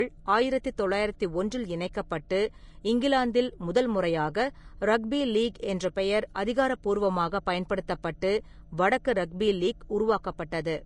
ஆயிரத்து தொள்ளாயிரத்தி ஒன்றில் இணைக்கப்பட்டு, இங்கிலாந்தில் முதல் முறையாக ரக்பி லீக் என்ற பெயர் அதிகாரப்பூர்வமாக பயன்படுத்தப்பட்டு, வடக்கு ரக்பி லீக் உருவாக்கப்பட்டது.